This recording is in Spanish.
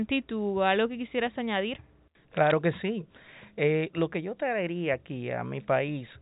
¿Y tú algo que quisieras añadir? Claro que sí. Eh, lo que yo traería aquí a mi país